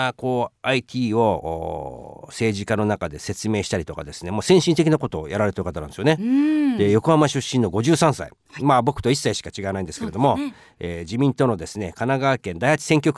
こう IT を政治家の中で説明したりとかですねもう先進的なことをやられてる方なんですよね。で横浜出身の53歳、まあ僕と1歳しか違わないんですけれども、ねえー、自民党のですね神奈川県第一選挙区